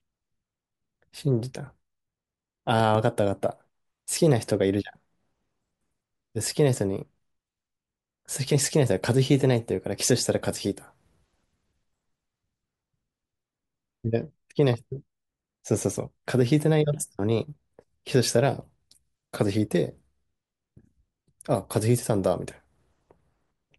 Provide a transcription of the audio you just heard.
信じた。ああ、わかったわかった。好きな人がいるじゃん。で、好きな人に、好き、好きな人が風邪ひいてないって言うからキスしたら風邪ひいた。で、好きな人、そうそうそう。風邪ひいてないよって言ったのに、キスしたら風邪ひいて、あ、風邪ひいてたんだ、みたいな。